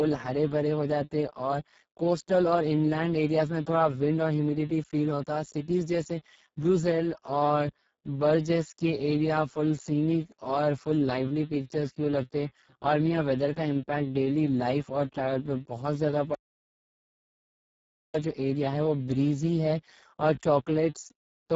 فل ہرے بھرے ہو جاتے اور کوسٹل اور اِن لینڈ ایریاز میں تھوڑا ونڈ اور ہمیڈیٹی فیل ہوتا۔ سٹیز جیسے برسل اور برجس کے ایریاز فل سینک اور فل لائیولی، پکچرز کیوں لگتے۔ اور میاں ویدر کا ایمپیکٹ ڈیلی لائف اور ٹریول پہ بہت زیادہ جو ایریا وہ بریزی ہے، اور چاکلیٹس تو